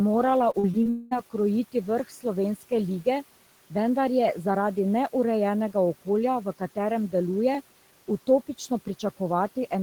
morala Olimpija krojiti vrh slovenske lige, vendar je zaradi neurejenega okolja, v katerem deluje, utopično pričakovati